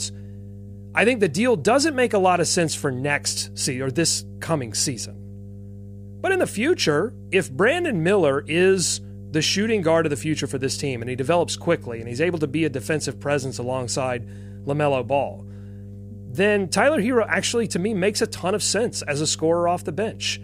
I think the deal doesn't make a lot of sense for next season or this coming season. But in the future, if Brandon Miller is the shooting guard of the future for this team and he develops quickly and he's able to be a defensive presence alongside LaMelo Ball, then Tyler Herro actually, to me, makes a ton of sense as a scorer off the bench.